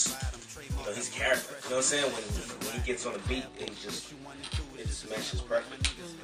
you know his character. You know what I'm saying? When when he gets on a beat, it just it just meshes perfect.